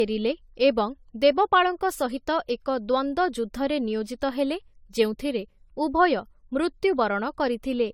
ଫେରିଲେ ଏବଂ ଦେବପାଳଙ୍କ ସହିତ ଏକ ଦ୍ୱନ୍ଦ୍ୱଯୁଦ୍ଧରେ ନିୟୋଜିତ ହେଲେ, ଯେଉଁଥିରେ ଉଭୟ ମୃତ୍ୟୁବରଣ କରିଥିଲେ